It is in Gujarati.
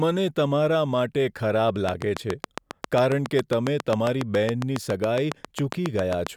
મને તમારા માટે ખરાબ લાગે છે કારણ કે તમે તમારી બહેનની સગાઈ ચૂકી ગયા